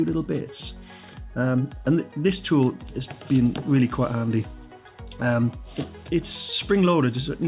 little bits um, and th this tool has been really quite handy. Um, it, it's spring loaded, so it